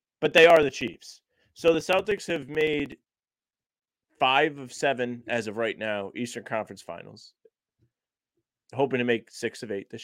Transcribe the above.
but they are the Chiefs. So the Celtics have made five of seven as of right now, Eastern Conference Finals, hoping to make six of eight this